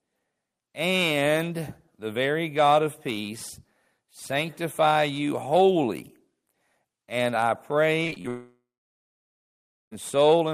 And the very God of peace sanctify you wholly. And I pray your and soul